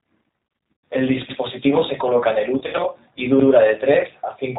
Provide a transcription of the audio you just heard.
El dispositivo se coloca en el útero y dura de tres a cinco